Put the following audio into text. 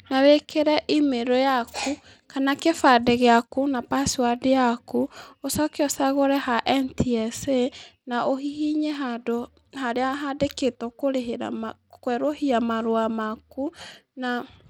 na wikĩĩre email yaku kana gĩbande gĩaku kana pasuadi yaku ũcoke ocagũre ha NTSA na ũhihinye handũ harĩa handĩkĩtwo kũrĩhĩra kwerũhia marũa maku na